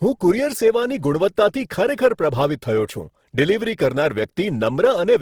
હું કુરિયર સેવાની ગુણવત્તાથી ખરેખર પ્રભાવિત થયો છું. ડિલિવરી કરનાર વ્યક્તિ નમ્ર અને